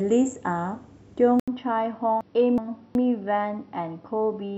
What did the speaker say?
list are Tung Chye Hong Amy Van and Koh Bee